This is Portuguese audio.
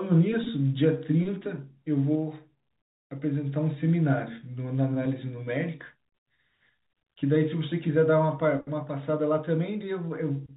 nisso, dia 30 eu vou apresentar um seminário no- na análise numérica, que daí se você quiser dar uma, pa- uma passada lá também, daí eu, eu-